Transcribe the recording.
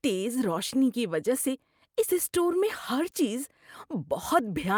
تیز روشنی کی وجہ سے اس اسٹور میں ہر چیز بہت